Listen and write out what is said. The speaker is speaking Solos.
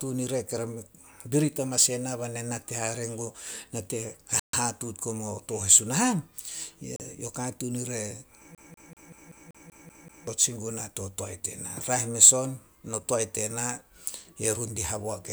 ire birit amanas yena be na nate hare guo nate hehatuut guo mo tooh e Sunahan. Yo katuun ire totot sin guna to toae tena. Raeh mes on, o toae tena, yerun ri haboak